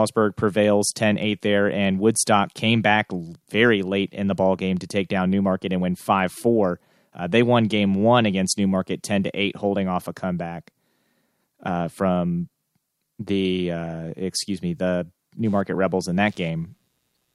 Strasburg prevails 10 8 there, and Woodstock came back very late in the ball game to take down New Market and win 5 4. Uh, they won game one against New Market 10 to 8, holding off a comeback uh, from the uh, excuse me the New Market Rebels in that game.